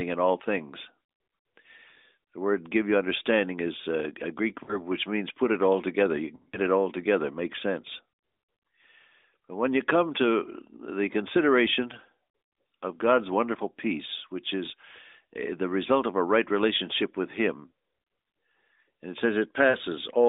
in all things. The word give you understanding is a, a Greek verb which means put it all together. You can get it all together, make sense. But when you come to the consideration of God's wonderful peace, which is eh, the result of a right relationship with Him, and it says it passes